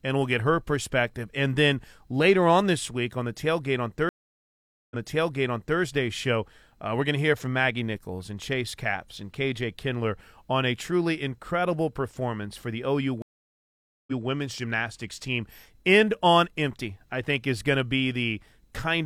and we'll get her perspective. And then later on this week on the tailgate on Thursday's show, uh, we're going to hear from Maggie Nichols and Chayse Capps and KJ Kindler on a truly incredible performance for the OU women's gymnastics team End on empty, I think, is going to be the kind